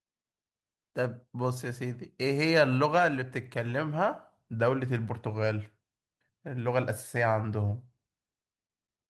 طب بص يا سيدي ايه هي اللغة اللي بتتكلمها دولة البرتغال اللغة الأساسية عندهم